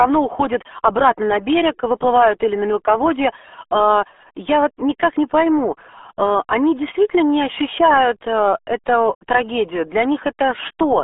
равно уходят обратно на берег, выплывают или на мелководье. А, я вот никак не пойму, а, они действительно не ощущают а, эту трагедию. Для них это что,